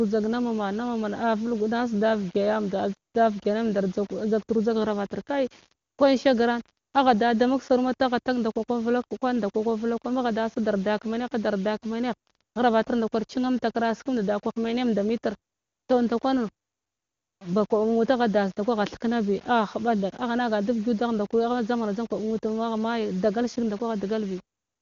dzag namama namama a vulg na sida vigya yamnda dzagtru dzag ghravatr kai kwan shaara agha da da maksaru mataghatag nda kwa kwa vulak kwanda kwa magha das a darda kemenagh adarda kemenagh ghravatr nda kwa cinamtakra a sekemda da kwah menamnda mitra toh nda kwanum b kwaba nuta agha das nda ka agha thekna biagha huɓa thad agha nagan ke davagyudagh nda kwi angha ma dzamghna dzanmg kwaɓa mut ma magha mai dagal deshig nda kwi adgal bi